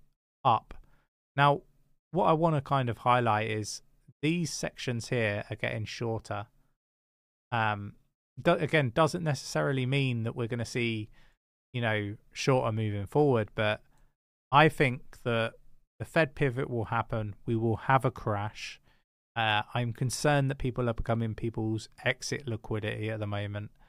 up. Now, what I want to kind of highlight is these sections here are getting shorter. Um, do, again, doesn't necessarily mean that we're going to see you know, shorter moving forward. But I think that the Fed pivot will happen. We will have a crash. Uh, I'm concerned that people are becoming people's exit liquidity at the moment.